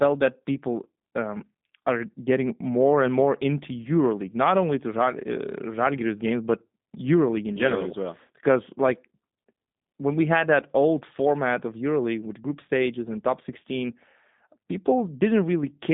felt that people. Um, are getting more and more into EuroLeague, not only to Žalgiris uh, games, but EuroLeague in general. Euro as well. Because like when we had that old format of EuroLeague with group stages and top 16, people didn't really care